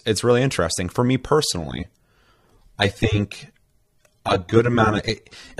it's really interesting for me personally. I think a good amount of it,